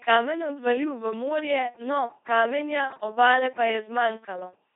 kamen odvalil v morje, no, kamenja, obale pa je zmanjkalo.